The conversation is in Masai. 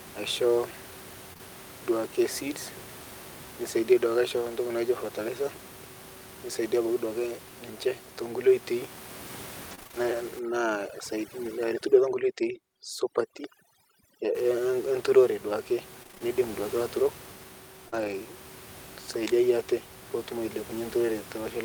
asisho seeds nisaidia aisho entoki naijio fertilizer nisaidia ninche tekulie oitoi naa siatin too nkulie oitoi supati enturore naidim aitodua elaturok aisaidia atee petum ailepunye enturore tolosho